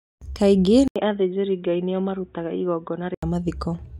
Kaingĩ nĩ athĩnjĩrĩ Ngai nĩo marutaga igongona rĩa mathiko.